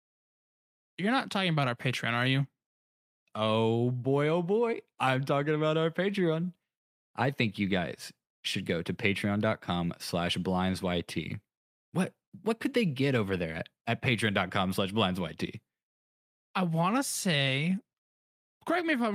You're not talking about our Patreon, are you? oh boy, oh boy, I'm talking about our Patreon. I think you guys should go to patreon.com slash blindsyt. What what could they get over there at, at patreon.com slash blindsyt? I wanna say correct me if I'm